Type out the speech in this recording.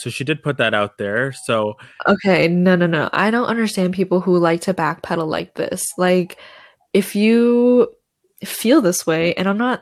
so she did put that out there. So okay, no, no, no. I don't understand people who like to backpedal like this. Like, if you feel this way, and I'm not